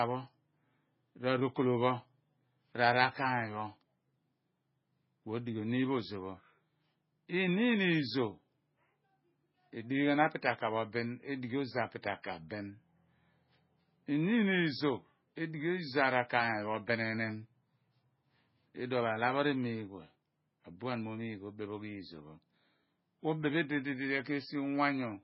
pho r'arokolo pho r'arakaany pho ku od oghi oniin pho ozo pho en iniin iizo redighi ghan apitaka pho bin redighi ozo apitaka bin iniia iizo, edighi iizo arakaany bininin telmon akla pho remugh bo abuan mo omiigh obephogh iizo pho ku obeph udedidedi ku oka osi uwanyu ma